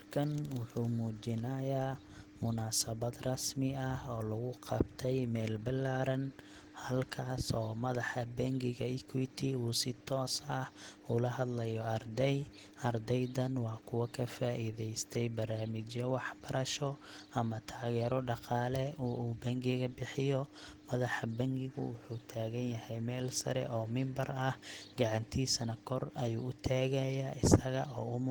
wuxuu muujinayaa munaasabad rasmi ah oo lagu qabtay meel ballaaran, halkaas oo madaxa bangiga Equity uu si toos ah ula hadlayo arday. Ardaydan waa kuwo ka faa’iideystay barnaamijyo waxbarasho ama taageero dhaqaale oo uu bangigu bixiyo. Madaxa bangigu wuxuu taagan yahay meel sare oo mimbar ah, gacantiisana kor ayuu u taagayaa, isaga oo u